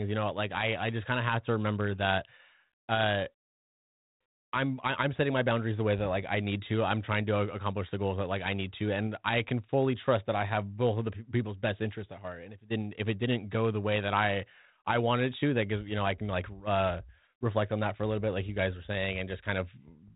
you know, like I I just kind of have to remember that uh I'm I, am i am setting my boundaries the way that like I need to. I'm trying to uh, accomplish the goals that like I need to and I can fully trust that I have both of the people's best interests at heart. And if it didn't if it didn't go the way that I I wanted it to, that gives you know I can like uh reflect on that for a little bit like you guys were saying and just kind of